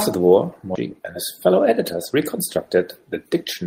the war, Morohashi and his fellow editors reconstructed the dictionary